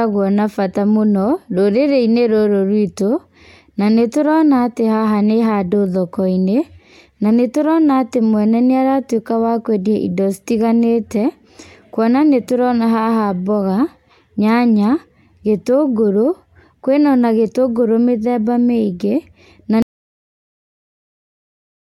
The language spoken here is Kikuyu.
na bata mũno rũrĩrĩ inĩ rũrũ ruitũ na nĩtũrona haha nĩ handũ thoko-inĩ, na nĩtũrona atĩ mwene nĩaratuĩka wa kwendia indo citiganĩte. Kuona nĩtũrona haha mboga, nyanya, gĩtũngũrũ, kwĩna ona gĩtũngũrũ mĩthemba mĩingĩ na